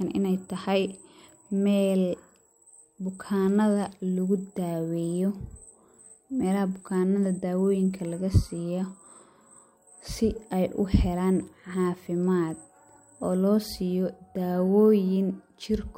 inaay tahay meel bukanada lagu daweeyo, meelaha bukaanada dawooyinka laga siiyo si aay uhelaan cafimaad oo loo siiyo daawoyin